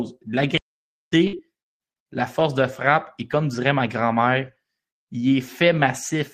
L'agressivité, la force de frappe, et comme dirait ma grand-mère, il est fait massif.